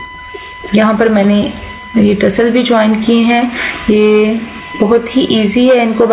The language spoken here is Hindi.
यहाँ पर मैंने ये टसल भी ज्वाइन किए हैं ये बहुत ही इजी है इनको